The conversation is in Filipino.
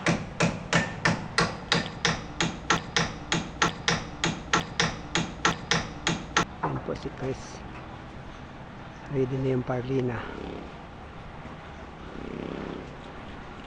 ayan po si Chris ready na yung parlina